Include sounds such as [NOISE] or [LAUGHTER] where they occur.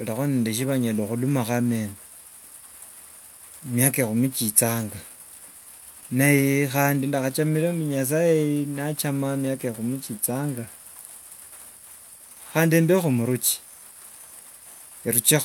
bali nende shibanyala hulumakho ameno. Emiaka ekhumi kichanga ne [HESITATION] khandi ndakhachamire mbu nyasaye nachama miaka ekhumi kichanga khandi mbekho muruchi, eruchekho